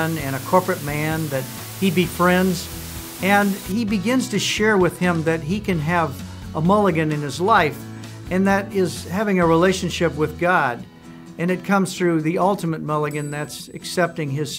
and a corporate man that he befriends, and he begins to share with him that he can have a mulligan in his life, and that is having a relationship with God. And it comes through the ultimate mulligan that's accepting his